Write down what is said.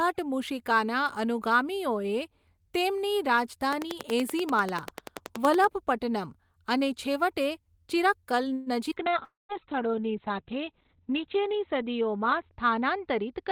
મૂશિકાના અનુગામીઓએ તેમની રાજધાની એઝીમાલા, વલભપટ્ટનમ અને છેવટે ચિરક્કલ, નજીકના સ્થળોની સાથે, નીચેની સદીઓમાં સ્થાનાંતરિત